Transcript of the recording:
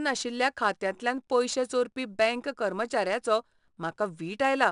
नाशिल्ल्या खात्यांतल्यान पयशे चोरपी बँक कर्मचाऱ्याचो म्हाका वीट आयला.